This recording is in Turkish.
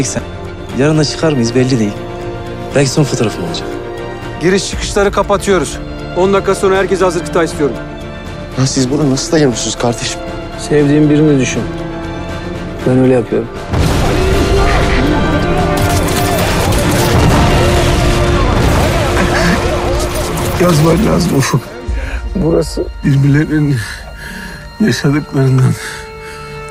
çeksen. Yarına çıkar mıyız belli değil. Belki son fotoğrafım olacak. Giriş çıkışları kapatıyoruz. 10 dakika sonra herkes hazır kıta istiyorum. Lan siz bunu nasıl ayırmışsınız kardeşim? Sevdiğim birini düşün. Ben öyle yapıyorum. Yazman lazım Ufuk. Burası birbirlerinin yaşadıklarından